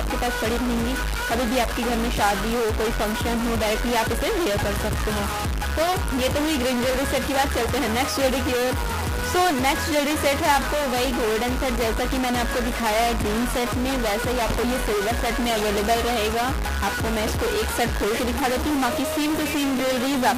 आपके पास पड़ी रहेंगी कभी भी आपके घर में शादी हो कोई फंक्शन हो डायरेक्टली आप इसे वेयर कर सकते हो तो ये तो हुई ग्रीन ज्वेलरी सेट की बात चलते हैं नेक्स्ट ज्वेलरी की ओर सो नेक्स्ट ज्वेलरी सेट है आपको वही गोल्डन सेट जैसा कि मैंने आपको दिखाया है ग्रीन सेट में वैसे ही आपको ये सिल्वर सेट में अवेलेबल रहेगा आपको मैं इसको एक सेट खोल के दिखा देती हूँ बाकी सेम टू सेम ज्वेलरीज